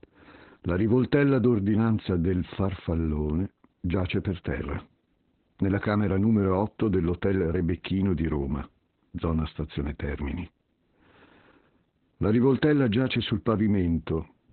La rivoltella d'ordinanza del farfallone giace per terra, nella camera numero 8 dell'Hotel Rebecchino di Roma, zona stazione Termini. La rivoltella giace sul pavimento,